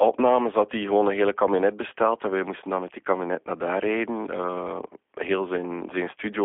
opnames had hij gewoon een hele kabinet besteld. En wij moesten dan met die kabinet naar daar rijden. Eh, heel zijn, zijn studio